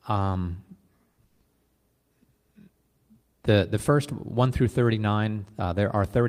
Um, the the first one through thirty nine, uh, there are thirty